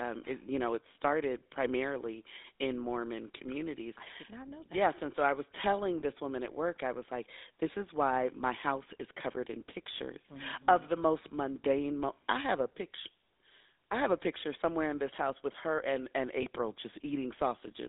um, it, you know, it started primarily in Mormon communities. I did not know that. Yes. And so I was telling this woman at work, I was like, this is why my house is covered in pictures mm-hmm. of the most mundane. Mo- I have a picture. I have a picture somewhere in this house with her and, and April just eating sausages.